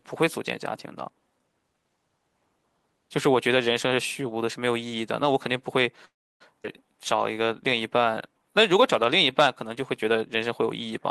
不会组建家庭的。就是我觉得人生是虚无的，是没有意义的，那我肯定不会再找一个另一半。那如果找到另一半，可能就会觉得人生会有意义吧。